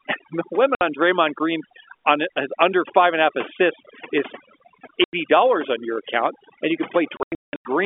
the limit on Draymond Green's on his under five and a half assists is $80 on your account, and you can play Draymond